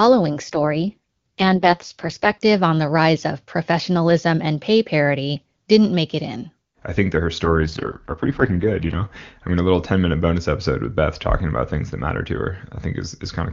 following story, and Beth's perspective on the rise of professionalism and pay parity, didn't make it in. I think that her stories are, are pretty freaking good, you know? I mean, a little 10 minute bonus episode with Beth talking about things that matter to her, I think is, is kind of